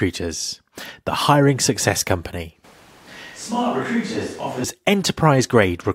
Recruiters, the hiring success company. Smart Recruiters offers enterprise grade